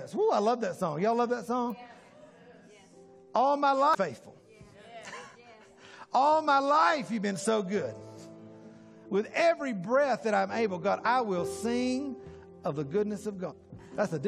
Ooh, I love that song. Y'all love that song? Yes. All my life faithful. Yes. All my life you've been so good. With every breath that I'm able, God, I will sing of the goodness of God. That's a